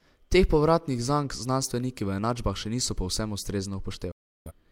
Teh povratnih zank znanstveniki v enačbah še niso povsem ustrezno upoštevali.